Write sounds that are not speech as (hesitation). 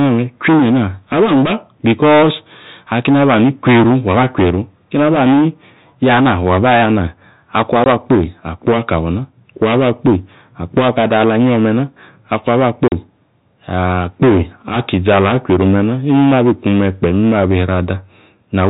(unintelligible) because akeni aba hani kwieru, wa ba kwieru, keni aba hana wa aba ayo̱ ana. Akung aba kpoyi, akpoyi, ako awo na, akung aba kpoyi akpoyi aka ado̱ ala anyio mema. akung aba akpoyi (hesitation) akpoyi aka izi okuyieru me̱ma. Imme abi kume̱ kpe̱ imime abi isri